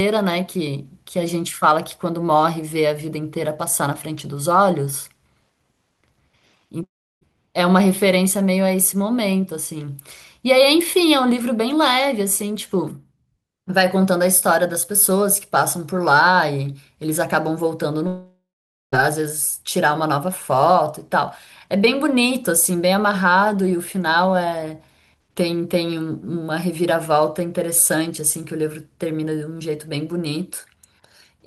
né, que, que a gente fala que quando morre vê a vida inteira passar na frente dos olhos. Então, é uma referência meio a esse momento, assim. E aí, enfim, é um livro bem leve, assim, tipo, vai contando a história das pessoas que passam por lá e eles acabam voltando no para às vezes tirar uma nova foto e tal. É bem bonito assim, bem amarrado e o final é tem tem um- uma reviravolta interessante assim que o livro termina de um jeito bem bonito.